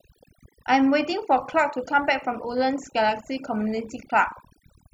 I am waiting for Clarke to come back from Woodlands Galaxy Community Club